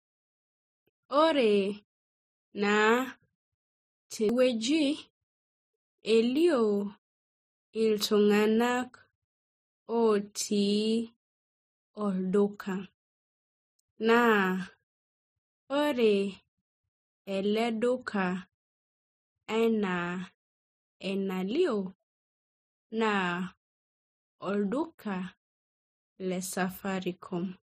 Ore naa tenewueji , elio iltunganak otii olduka naa ore eleduka enaa enalio naa olduka lesafaricom